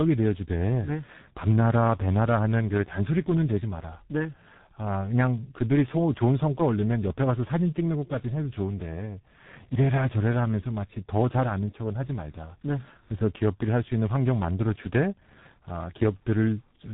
되어주되 네. 밤나라 배나라 하는 그 잔소리꾼은 되지 마라. 네. 아, 그냥 그들이 소, 좋은 성과 올리면 옆에 가서 사진 찍는 것까지 해도 좋은데 이래라 저래라 하면서 마치 더 잘 아는 척은 하지 말자. 네. 그래서 기업들이 할 수 있는 환경 만들어 주되 아, 기업들을